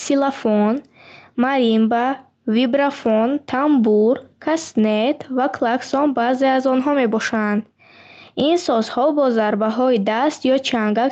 ксилофон, маримба, вибрафон, тамбур, кастнет, ва клаксон баъзе аз онҳо мебошанд. Ин созҳо бо зарбаҳои даст ё чангак